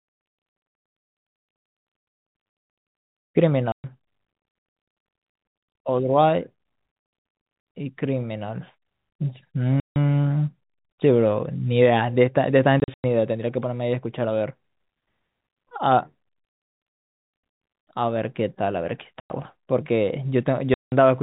Criminal. All Right y Criminal. Mm, sí, bro, ni idea. De esta, de esta gente sin idea. Tendría que ponerme ahí a escuchar a ver. Ah, A ver qué tal, a ver qué tal. Porque yo, te- yo andaba